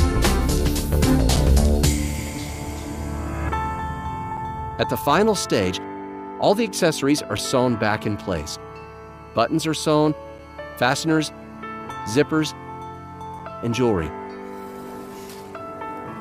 At the final stage, all the accessories are sewn back in place. Buttons are sewn, fasteners, zippers, and jewelry.